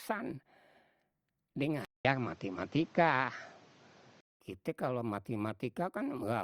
muksan, die ngajar matematikah. Kite kalau matematika kan wah